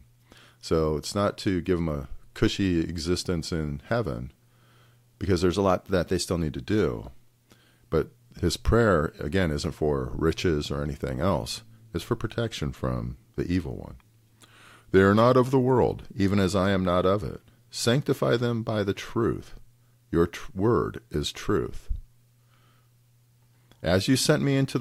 So it's not to give them a cushy existence in heaven, because there's a lot that they still need to do. But his prayer, again, isn't for riches or anything else, it's for protection from the evil one. They are not of the world, even as I am not of it. Sanctify them by the truth. Your tr- word is truth. As you sent me into